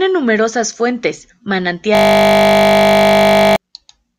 numerosas fuentes, manantiales